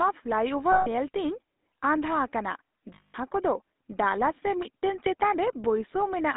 flyover ᱧᱮᱞᱛᱮᱧ ᱟᱸᱫᱷᱟ ᱟᱠᱟᱱᱟ ᱡᱟᱦᱟᱸ ᱠᱚᱫᱚ ᱰᱟᱞᱟᱥ ᱨᱮ ᱢᱤᱫᱴᱟᱝ ᱪᱮᱛᱟᱱ ᱨᱮ ᱵᱟᱹᱭᱥᱟᱹᱣ ᱢᱮᱱᱟᱜᱼᱟ